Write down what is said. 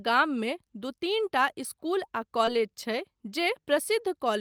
गाममे दू तीन टा इस्कूल आ कॉलेज छै जे प्रसिद्ध